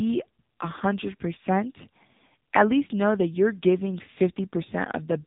100%, at least know that you're giving 50% of the